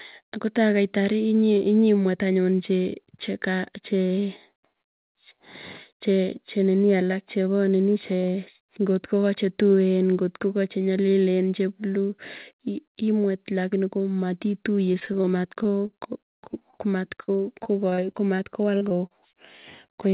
akotai kaitari inyi inyimwet anyun nini che ngotko ka chetuen ngotko ka chenyalilen, che blue imwet lakini ko matituiye, siko matko ko komatko kowal ko koek